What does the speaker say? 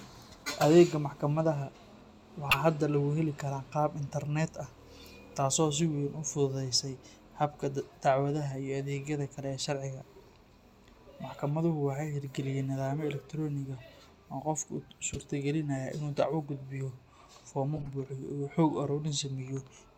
adeega maxkamadaha waxaa hadda lagu heli karaa qaab internet ah, taas oo si weyn u fududeysay habka dacwadaha iyo adeegyada kale ee sharciga. Maxkamaduhu waxay hirgeliyeen nidaamyo elektaroonig ah oo qofku u suurtagelinaya inuu dacwo gudbiyo, foomam buuxiyo, iyo xog uruurin sameeyo